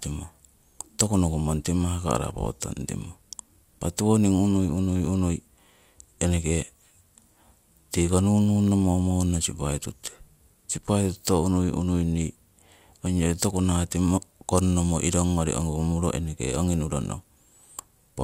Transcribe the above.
timong, toku nokongong timah ko arapotong timong, impa tiwoning unui unui unui eneke tiko nununno momonno sipai tuto. Sipai tuto unui unui nii ongori toku nahah timah kongnomo iro eneke ong ongi nurong. Impa